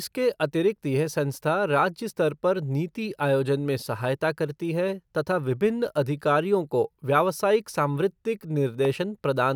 इसके अतिरिक्त यह संस्था राज्य स्तर पर नीति आयोजन में सहायता करती है तथा विभिन्न अधिकारियों को व्यावसायिक सांवृत्तिक निर्देशन प्रदान